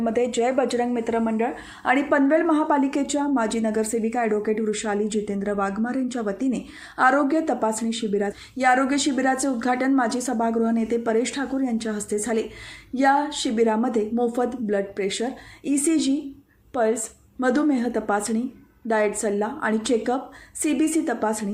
जय बजरंग मित्र मंडळ आणि पनवेल महापालिकेच्या माजी नगरसेविका ॲडव्होकेट वृषाली जितेंद्र वाघमार यांच्या वतीने आरोग्य तपासणी शिबिराचे या आरोग्य शिबिराचे उद्घाटन माजी सभागृह नेते परेश ठाकूर यांच्या हस्ते झाले या शिबिरामध्ये मोफत blood pressure E C G pulse मधुमेह तपासणी डाएट सल्ला आणि चेकअप सी बी सी तपासणी